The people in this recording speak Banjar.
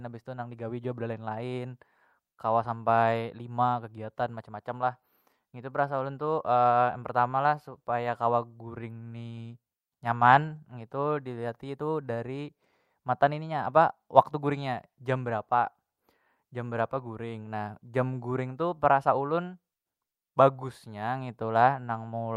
habis tu nang digawi jua belelain kawa sampai lima kegiatan macam- macam lah ngitu berasa ulun tu yang pertama lah supaya kawa guring ni nyaman ngitu diliati dari matan ini nya apa waktu guringnya jam berapa, jam berapa guring na jam guring tu perasa ulun bagusnya ngitu lah nang